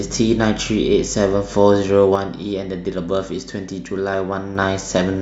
IS T nine three eight seven four Zero one E and Date of birth IS twenty July one nine seven